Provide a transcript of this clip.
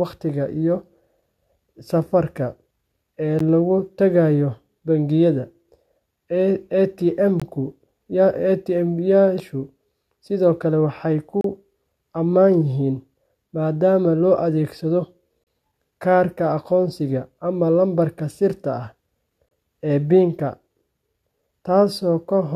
waqtiga iyo kharashaadka safarka ee lagu tago bangiga. ATM-yadu sidoo kale waa kuwo ammaan ah, maadaama la adeegsado kaar aqoonsi iyo lambarka sirta ah taasoo ka